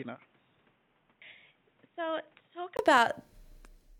Dina. So, talk about